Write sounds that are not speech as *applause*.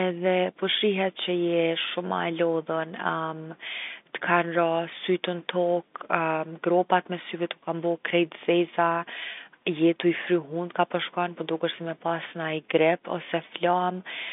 edhe po shihet që je shumë ma e lodhun *hesitation* t’kan ra sytë n’toke *hesitation* gropat mes syve tu kan bo krejt t’zeza, je tu i fry hunt ka po shkon po dokesh si me pas naj grip ose flamë.